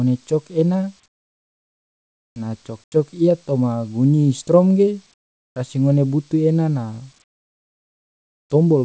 ngone cok ena na cok cok ia toma gunyihi strom ge rasi ngone butu ena na tombol